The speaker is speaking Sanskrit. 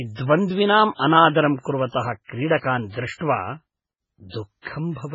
प्रतिद्वन्द्विनाम् अनादरं कुर्वतः क्रीडकान् दृष्ट्वा दुःखं